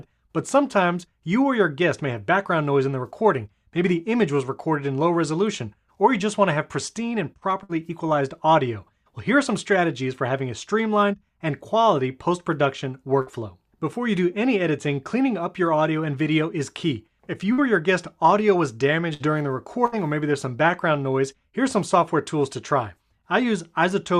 but sometimes you or your guest may have background noise in the recording. Maybe the image was recorded in low resolution, or you just want to have pristine and properly equalized audio. Well, here are some strategies for having a streamlined and quality post production workflow. Before you do any editing, cleaning up your audio and video is key. If you or your guest audio was damaged during the recording or maybe there's some background noise, here's some software tools to try. I use iZotope